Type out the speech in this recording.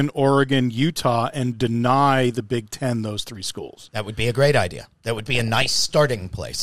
Oregon, Utah, and deny the Big Ten those three schools. That would be a great idea. That would be a nice starting place.